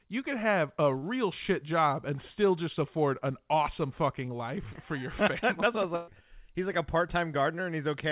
you could have a real shit job and still just afford an awesome fucking life for your family. That's what I was like he's like a part-time gardener and he's okay